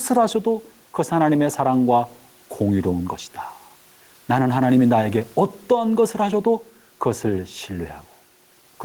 하셔도 그것 하나님의 사랑과 공의로운 것이다. 나는 하나님이 나에게 어떠한 것을 하셔도 그것을 신뢰하고